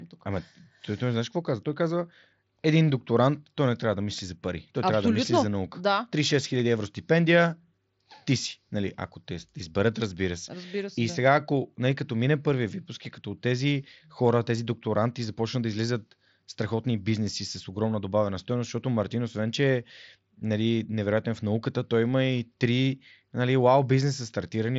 тук. Ама той, той, знаеш какво каза? Той каза, един докторант, той не трябва да мисли за пари. Той Абсолютно. трябва да мисли за наука. Да. 3-6 хиляди евро стипендия, ти си, нали, ако те изберат, разбира се. Разбира се и да. сега, ако, нали, като мине първия випуск и като тези хора, тези докторанти започнат да излизат страхотни бизнеси с огромна добавена стоеност, защото Мартин, освен че е нали, невероятен в науката, той има и три нали, вау бизнеса, стартирани